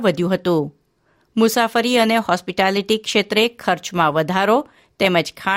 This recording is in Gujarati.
વધ્યું હતું મુસાફરી અને હોસ્પિટાલિટી ક્ષેત્રે ખર્ચમાં વધારો તેમજ